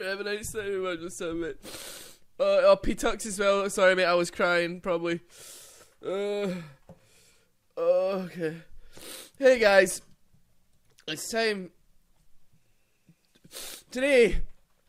I so much, just said it. Uh, oh, P-Tux as well. Sorry, mate. I was crying, probably. Uh, oh, okay. Hey, guys. It's time. Today.